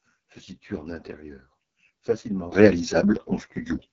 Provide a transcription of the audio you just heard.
se situe en intérieur, facilement réalisable en studio.